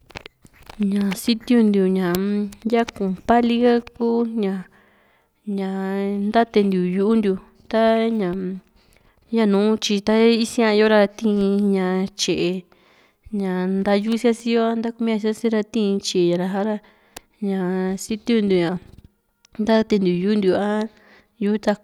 ña sitintiu ñaa yaku paali ku´ña ñaa ntatentiu yu´u ntiu ta ñaa yanu tyi ta isiayo ra tii´n ña tye´e ña ntayu sia´si yo a ntakumia sia´se ra tii tye´e ra sa´ra ña sitiuntiu ña ntatentiu yu´u ntiu a yu´u